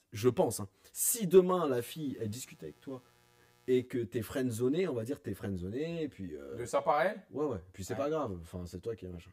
je pense, hein, si demain la fille, elle discute avec toi et que t'es friendzoné, on va dire t'es friendzoné, et puis... Euh, De ça par elle Ouais, ouais. Puis c'est pas grave, enfin c'est toi qui es machin.